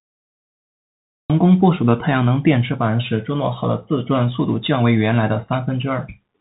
成功布署的太阳能电池板使朱诺号的自转速度降为原来的三分之二。